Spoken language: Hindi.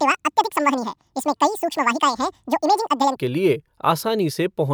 अत्यधिक संवहनी है, इसमें कई सूक्ष्म वाहिकाएँ हैं जो इमेजिंग अध्ययन के लिए आसानी से पहुँच